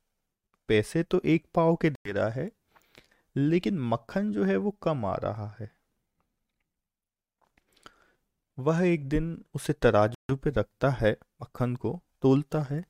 पैसे तो एक पाव के दे रहा है लेकिन मक्खन जो है वो कम आ रहा है वह एक दिन उसे तराजू पे रखता है मक्खन को तोलता है